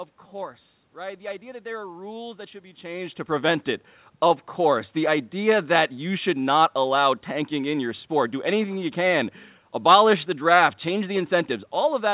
of course, right? The idea that there are rules that should be changed to prevent it. Of course. The idea that you should not allow tanking in your sport. Do anything you can. Abolish the draft, change the incentives. All of that